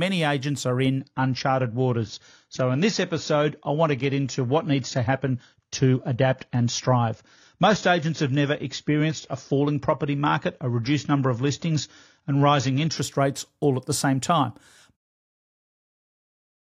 many agents are in uncharted waters. So, in this episode, I want to get into what needs to happen to adapt and strive. Most agents have never experienced a falling property market, a reduced number of listings, and rising interest rates all at the same time. Most agents warmly remember a